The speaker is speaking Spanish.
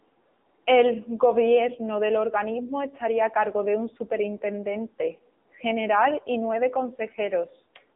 El gobierno del organismo estaría a cargo de un superintendente general y nueve consejeros.